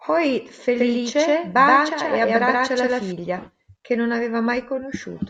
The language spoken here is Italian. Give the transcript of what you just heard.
Hoyt, felice, bacia e abbraccia la figlia che non aveva mai conosciuto.